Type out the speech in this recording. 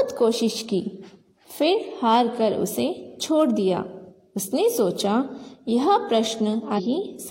कोशिश की फिर हार कर उसे छोड़ दिया उसने सोचा यह प्रश्न ही